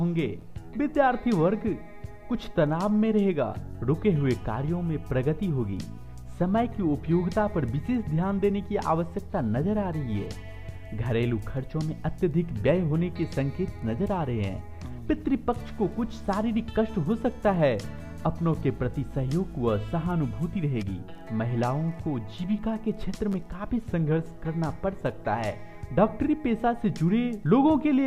होंगे विद्यार्थी वर्ग कुछ तनाव में रहेगा रुके हुए कार्यों में प्रगति होगी समय की उपयोगिता पर विशेष ध्यान देने की आवश्यकता नजर आ रही है घरेलू खर्चों में अत्यधिक व्यय होने के संकेत नजर आ रहे हैं पितृपक्ष को कुछ शारीरिक कष्ट हो सकता है अपनों के प्रति सहयोग व सहानुभूति रहेगी महिलाओं को जीविका के क्षेत्र में काफी संघर्ष करना पड़ सकता है डॉक्टरी पेशा से जुड़े लोगों के लिए